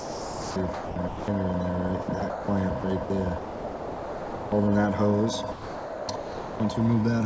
Let's see if I can get my finger in there, right? That clamp right there. Holding that hose. Once we remove that